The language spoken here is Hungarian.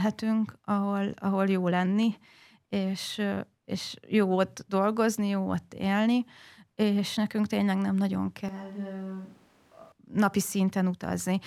élhetünk, ahol, ahol jó lenni, és, és jó ott dolgozni, jó ott élni, és nekünk tényleg nem nagyon kell napi szinten utazni.